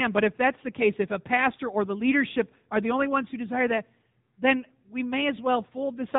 am, but if that's the case, if a pastor or the leadership are the only ones who desire that, then we may as well fold this